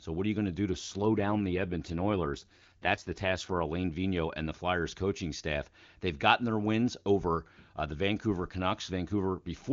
So, what are you going to do to slow down the Edmonton Oilers? That's the task for Alain Vigneault and the Flyers coaching staff. They've gotten their wins over uh, the Vancouver Canucks. Vancouver, before